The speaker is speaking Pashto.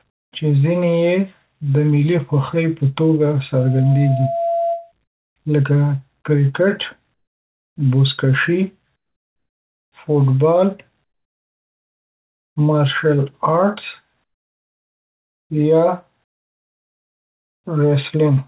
چې ځینې یې د ملي خوښې په توګه څرګندیږي: کرکټ بزکشي فوټبال (فوټبال) مارشل آرټس او ریسلینګ